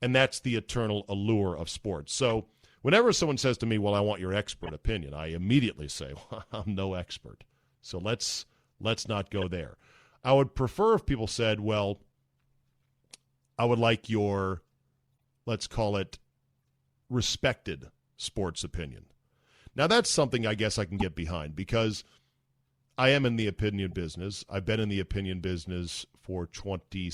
And that's the eternal allure of sports. So whenever someone says to me, Well, I want your expert opinion, I immediately say, well, I'm no expert. So let's let's not go there. I would prefer if people said, Well, I would like your, let's call it, respected sports opinion. Now, that's something I guess I can get behind because I am in the opinion business. I've been in the opinion business for